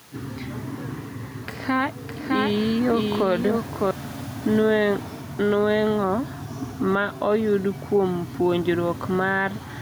Ka iiyo kod nueng'o ma oyud kuom puonjruok mar